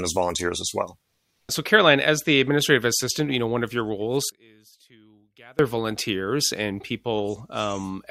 as volunteers as well so, Caroline, as the administrative assistant, you know, one of your roles is to gather volunteers and people um,